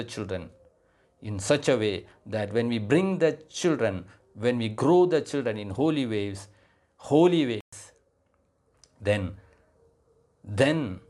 children in such a way that when we bring the children, when we grow the children in holy ways, holy ways, then, then